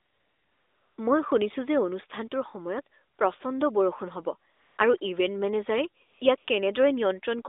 মই শুনিছোঁ যে অনুষ্ঠানটোৰ সময়ত প্ৰচণ্ড বৰষুণ হ'ব আৰু ইভেণ্ট মেনেজাৰে ইয়াক কেনেদৰে নিয়ন্ত্ৰণ